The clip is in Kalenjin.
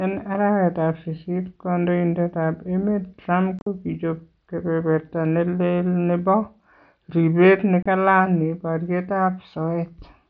En arawetab sisiit Kandoindetab emeet Trump kokichop kobeberta neleel nebo ribeet nekalaani baryeetab soyeet